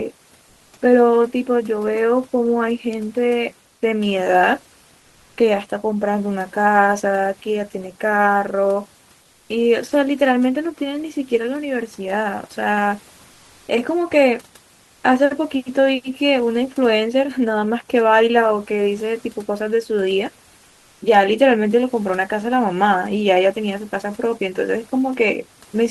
pero tipo yo veo como hay gente de mi edad que ya está comprando una casa, que ya tiene carro, y o sea, literalmente no tienen ni siquiera la universidad. O sea, es como que... Hace poquito vi que una influencer, nada más que baila o que dice tipo cosas de su día, ya literalmente le compró una casa a la mamá y ya ella tenía su casa propia. Entonces es como que me